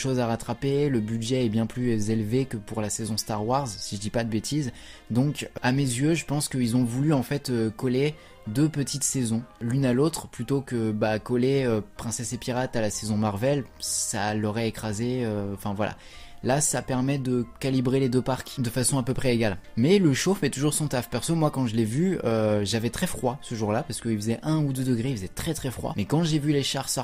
choses à rattraper, le budget est bien plus élevé que pour la saison Star Wars si je dis pas de bêtises. Donc à mes yeux, je pense qu'ils ont voulu en fait euh, coller deux petites saisons, l'une à l'autre, plutôt que bah, coller euh, Princesse et Pirate à la saison Marvel, ça l'aurait écrasé, euh, enfin voilà. Là, ça permet de calibrer les deux parcs de façon à peu près égale. Mais le show fait toujours son taf. Perso, moi, quand je l'ai vu, euh, j'avais très froid ce jour-là, parce qu'il faisait 1 ou 2 degrés, il faisait très très froid. Mais quand j'ai vu les chars